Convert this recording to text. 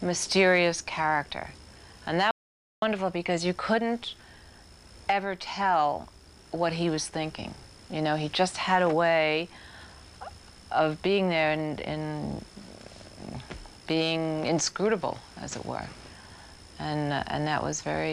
Mysterious character. And that wonderful because you couldn't ever tell what he was thinking. You know, he just had a way of being there and, and being inscrutable, as it were. And, uh, and that was very